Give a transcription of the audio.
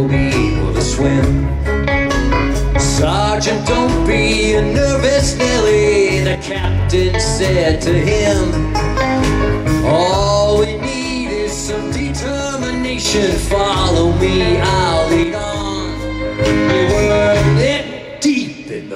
be a nervous Nelly, the captain said to him. All we need is some determination, follow me, I'll lead on. We were neck deep in the